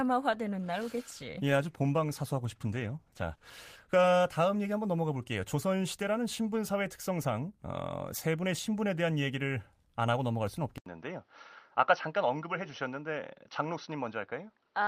드라마화 되는 날 오겠지. 예, 아주 본방 사수하고 싶은데요. 자, 그러니까 다음 얘기 한번 넘어가 볼게요. 조선 시대라는 신분 사회 특성상 어, 세 분의 신분에 대한 얘기를 안 하고 넘어갈 수는 없겠는데요. 아까 잠깐 언급을 해주셨는데 장록수님 먼저 할까요? 아,